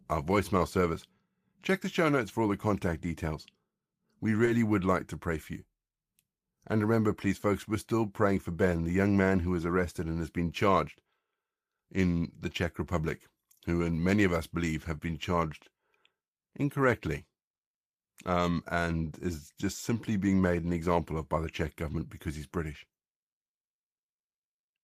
our voicemail service. Check the show notes for all the contact details. We really would like to pray for you. And remember, please, folks, we're still praying for Ben, the young man who was arrested and has been charged in the Czech Republic, who, and many of us believe, have been charged incorrectly um, and is just simply being made an example of by the Czech government because he's British.